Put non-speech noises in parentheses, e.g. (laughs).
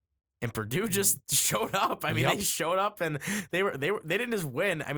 And Purdue mm-hmm. just (laughs) showed up. I mean, yep. they showed up and they were they were they didn't just win. I